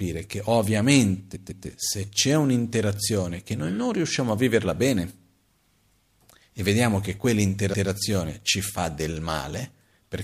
capire che ovviamente se c'è un'interazione che noi non riusciamo a viverla bene e vediamo che quell'interazione ci fa del male,